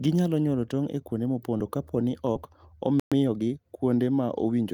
Ginyalo nyuolo tong' e kuonde mopondo kapo ni ok omiyogi kuonde ma owinjore